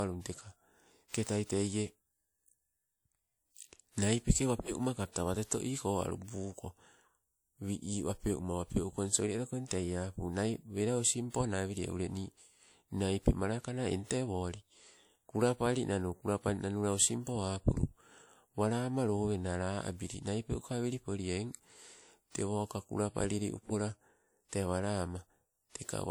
alun teke. Teketai teie naipeke wape uma kapta ko alu wi ii wape uma, wape ukon soli alitoko. Eng tei eh apu osim nawolie ule ni naipe malakana, eng te woli, kulapali nanu, kulapalinanulo osimpo apulu, walama lowena la abili naipe ukaweli polie eng tewoka kulapalili upola te walama teka